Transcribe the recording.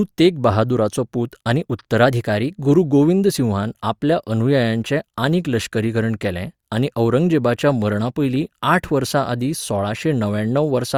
तेगबहादुराचो पूत आनी उत्तराधिकारी गुरू गोविंदसिंहान आपल्या अनुयायांचें आनीक लश्करीकरण केलें आनी औरंगजेबाच्या मरणापयलीं आठ वर्सां आदीं सोळाशें णव्याण्णव वर्सा